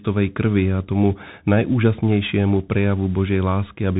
Kristovej krvi a tomu najúžasnejšiemu prejavu Božej lásky, aby